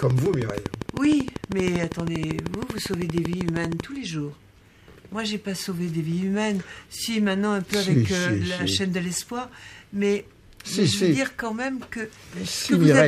Comme vous, Mireille. Oui, mais attendez, vous, vous sauvez des vies humaines tous les jours moi, j'ai pas sauvé des vies humaines. Si, maintenant, un peu avec euh, la chaîne de l'espoir. Mais, je veux dire quand même que ce que, vous avez